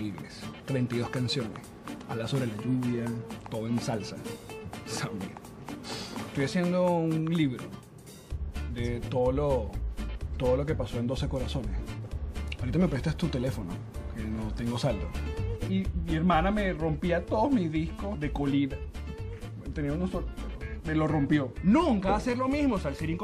increíbles. 32 canciones. Habla sobre la lluvia, todo en salsa. Samir. Estoy haciendo un libro de todo lo, todo lo que pasó en 12 corazones. Ahorita me prestas tu teléfono, que no tengo saldo. Y mi hermana me rompía todos mis discos de colina. Tenía Me lo rompió. Nunca va a ser lo mismo, Salsirín con